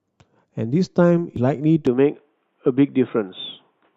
and this time it likely to make a big difference